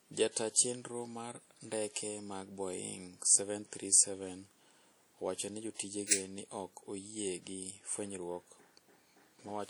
Jataa chenro mar ndeke mag Boeing' 737, owachone jotijege ni ok oyie gi fwenyruor